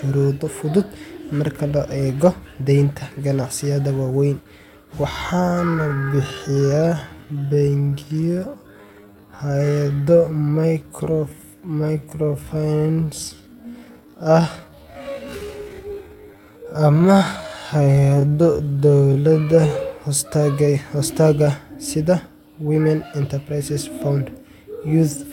shuruudo fudud marka loo eego deynta ganacsiyada waaweyn, waxaana bixiya bangiyo, hay’ado microfinance ah, ama hay’ado dowladda hoostaga sida Women Enterprise Fund, Youth